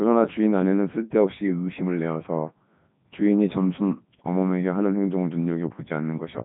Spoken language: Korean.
그러나 주인 아내는 쓸데없이 의심을 내어서 주인이 점순 어멈에게 하는 행동을 눈여겨보지 않는 것이